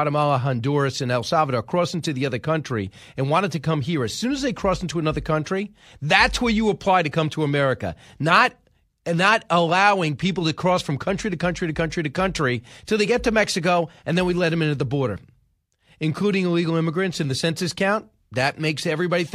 Guatemala, Honduras, and El Salvador cross into the other country and wanted to come here, as soon as they cross into another country, that's where you apply to come to America, not and not allowing people to cross from country to country to country to country till they get to Mexico, and then we let them in at the border including illegal immigrants in the census count. That makes everybody